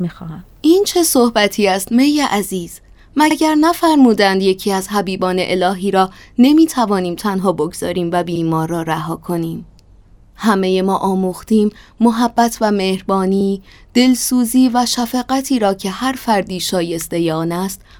میخواهم این چه صحبتی است می عزیز مگر نفرمودند یکی از حبیبان الهی را نمی توانیم تنها بگذاریم و بیمار را رها کنیم همه ما آموختیم محبت و مهربانی، دلسوزی و شفقتی را که هر فردی شایسته آن است